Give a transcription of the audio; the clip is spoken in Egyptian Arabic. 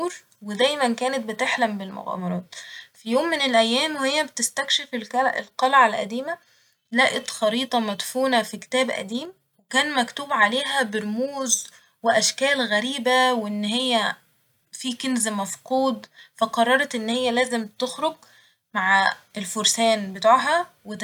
ودايما كانت بتحلم بالمغامرات ، ف يوم من الأيام وهي بتستكشف الك- القلعة الأديمة لقت خريطة مدفونة ف كتاب قديم وكان مكتوب عليها برموز وأشكال غريبة وإن هي في كنز مفقود ، فقررت إن هي لازم تخرج مع الفرسان بتوعها